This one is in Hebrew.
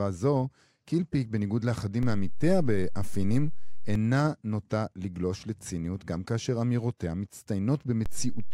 זו, קילפיק, בניגוד לאחדים מעמיתיה באפינים, אינה נוטה לגלוש לציניות, גם כאשר אמירותיה מצטיינות במציאותיות